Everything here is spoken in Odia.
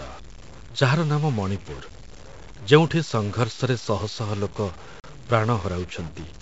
ଯାହାର ନାମ ମଣିପୁର, ଯେଉଁଠି ସଙ୍ଘର୍ଷରେ ଶହ ଶହ ଲୋକ ପ୍ରାଣ ହରାଉଛନ୍ତି,